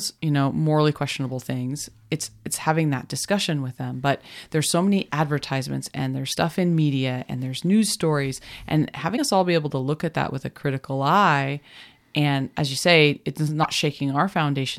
you know morally questionable things, it's it's having that discussion with them. But there's so many advertisements and there's stuff in media and there's news stories and having us all be able to look at that with a critical eye and as you say, it's not shaking our foundations